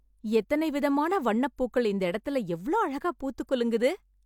எத்தன விதமான வண்ணப் பூக்கள், இந்த இடத்துல எவ்ளோ அழகா பூத்துக் குலுங்குது..